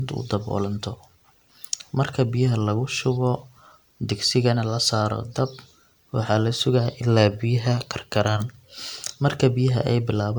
u daboolanto. Marka biyaha la shubo digsigana la saaro dab, waxaa la sugaa ilaa biyuhu karkaraan. Marka biyaha ay bilaabaan